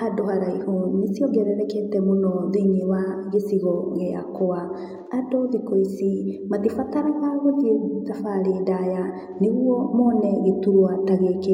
handũ haraihu nĩciongererekete mũno thĩiniĩ wa gĩcigo gĩakwa andũ thikũ ici matibataraga gũthiĩ thabarĩ ndaya nĩguo mone gĩturwa ta gĩkĩ